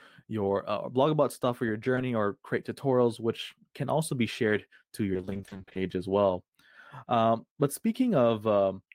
your uh, blog about stuff or your journey or create tutorials which can also be shared to your linkedin page as well um, but speaking of um,